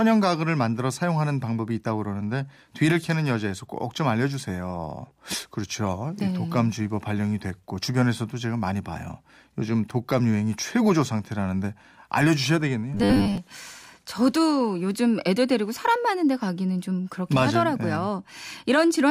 천연 가글을 만들어 사용하는 방법이 있다고 그러는데 뒤를 캐는 여자에서 꼭 좀 알려주세요. 그렇죠. 네. 독감주의보 발령이 됐고 주변에서도 제가 많이 봐요. 요즘 독감 유행이 최고조 상태라는데 알려주셔야 되겠네요. 네. 네. 저도 요즘 애들 데리고 사람 많은 데 가기는 좀 그렇긴 맞아요. 하더라고요. 네. 이런